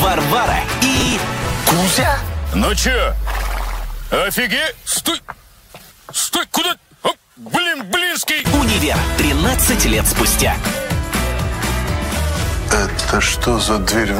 Варвара и... Кузя? Ну чё? Офиге... Стой! Стой! Куда... О, блин, блинский! Универ. 13 лет спустя. Это что за дверь в